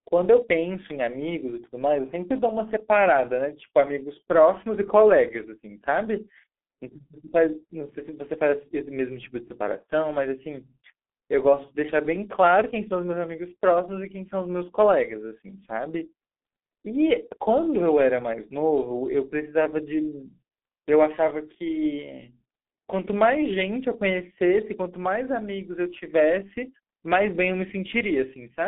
Quando eu penso em amigos e tudo mais, eu sempre dou uma separada, né? Tipo, amigos próximos e colegas, assim, sabe? Você faz, não sei se você faz esse mesmo tipo de separação, mas assim, Eu gosto de deixar bem claro quem são os meus amigos próximos e quem são os meus colegas, assim, sabe? E quando eu era mais novo, eu precisava de. Eu achava que quanto mais gente eu conhecesse, quanto mais amigos eu tivesse, mais bem eu me sentiria, assim,